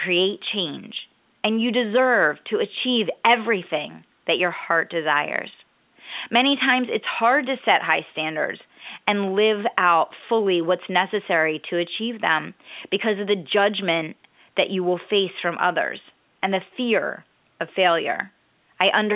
create change and you deserve to achieve everything that your heart desires. Many times it's hard to set high standards and live out fully what's necessary to achieve them because of the judgment that you will face from others and the fear of failure. I